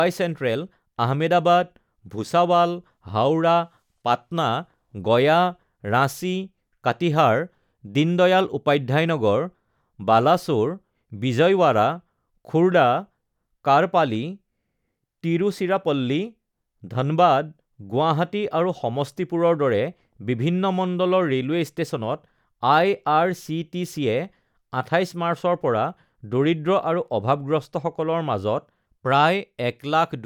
central, Ahmedabad, Bhusawal, Howrah, Patna, Gaya, Ranchi, Katihar, Deen Dayal Upadhyay Nagar, Balasore, Vijayawada, Khurda, Karpali, Tiruchirappalli, Dhanbad, Guwahati আৰু সমষ্টিপুৰৰ দৰে বিভিন্ন মণ্ডলৰ ৰেলৱে ষ্টেচনত আইআৰচিটিচেয়ে ২৮ মাৰ্চৰ পৰা দৰিদ্ৰ আৰু অভাৱগ্ৰস্তসকলৰ মাজত প্ৰায়